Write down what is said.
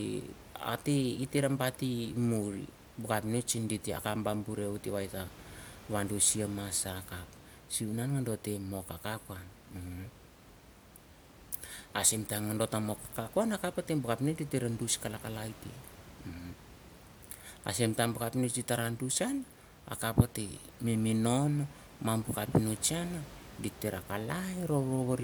eh hateh hitehereh mulh. Buh capmist inh teh buh buh arreh burr wohot, wan duh chi massah kaph. shivah man, cah kaph han ah, im. m wohot wan coh cah meh neng akap ah hateh buh capaist. mirrah cah lah lai teh him m buh capist han gitereh. kah lai rou wokrua